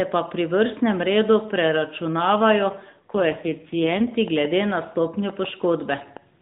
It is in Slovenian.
pa pri vrstnem redu preračunavajo koeficienti glede na stopnjo poškodbe.